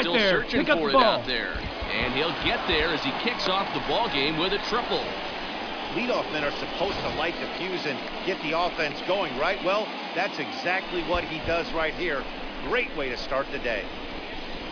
still there. searching Pick for it ball. out there. And he'll get there as he kicks off the ball game with a triple. Leadoff men are supposed to light the fuse and get the offense going, right? Well, that's exactly what he does right here. Great way to start the day.